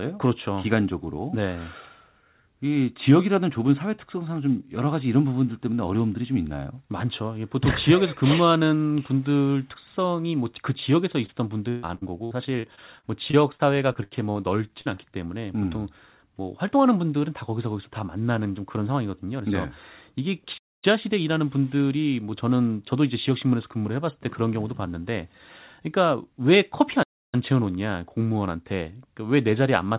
그렇죠. 기간적으로. 네. 이 지역이라는 좁은 사회 특성상 좀 여러 가지 이런 부분들 때문에 어려움들이 좀 있나요? 많죠. 보통 지역에서 근무하는 분들 특성이 뭐 그 지역에서 있었던 분들이 많은 거고 사실 뭐 지역 사회가 그렇게 뭐 넓진 않기 때문에 음. 보통 음. 뭐 활동하는 분들은 다 거기서 거기서 다 만나는 좀 그런 상황이거든요. 그래서 네. 이게 기자실에 일하는 분들이 뭐 저는 저도 이제 지역 신문에서 근무를 해봤을 때 그런 경우도 봤는데 그러니까 왜 커피 안 채워놓냐 공무원한테 그러니까 왜내 자리 안